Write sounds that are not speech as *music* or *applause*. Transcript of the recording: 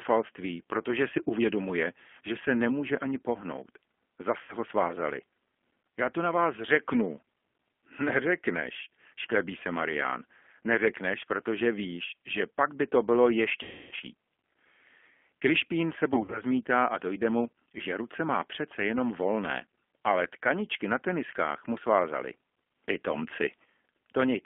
zoufalství, protože si uvědomuje, že se nemůže ani pohnout. Zase ho svázali. Já to na vás řeknu. *laughs* Neřekneš, šklebí se Marián. Neřekneš, protože víš, že pak by to bylo ještě horší. Krišpín sebou zazmítá a dojde mu, že ruce má přece jenom volné, ale tkaničky na teniskách mu svázali. Pitomci. To nic,